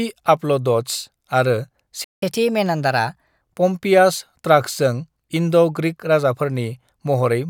Apollodotus आरो सेथि मेनान्डारआ पम्पियास ट्र'ग्सजों इन्ड'-ग्रीक राजाफोरनि महरै